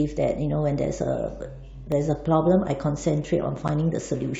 that you know when there is a there's a problem I concentrate on finding the solutions